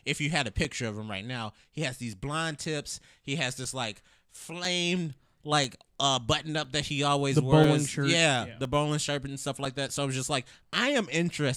if you had a picture of him right now, he has these blonde tips. He has this like flame like uh button up that he always the wears. Yeah, yeah, the bowling shirt and stuff like that. So I was just like, I am interested